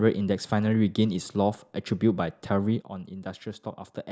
Index finally regained its attributed by tariff on industrial stock after